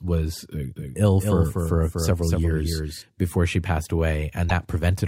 was uh, ill for for several years before she passed away and that prevented